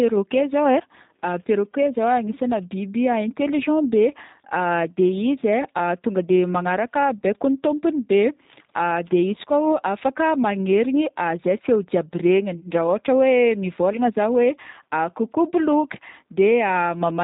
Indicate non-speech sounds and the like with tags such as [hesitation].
perroquet zao e [hesitation] perroquet zao agnisana biby intelligent be, [hesitation] de izy e a tonga de magnaraka baikon'ny tômpony be, [hesitation] de izy koa afaka magneriny zay feo jiaby regnigny raha ôhatra hoe mivôlagna hoe: [hesitation] "coucou boloky" de [hesitation] de mamaly